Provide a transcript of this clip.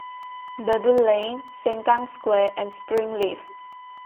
Baboo Lane Sengkang Square and Springleaf